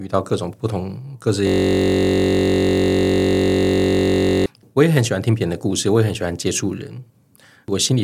遇到各种不同各式我也很喜欢听别人的故事，我也很喜欢接触人。我心理